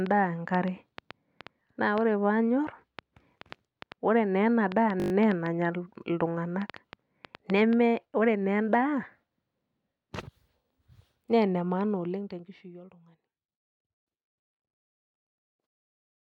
endaa enkare. Na ore panyor, ore naa enadaa naa enanya iltung'anak. Neme, ore nendaa, ne enemaana oleng tenkishui oltung'ani.